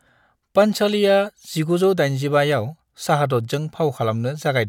पांच'लीआ1985 आव शहादतजों फाव खालामनो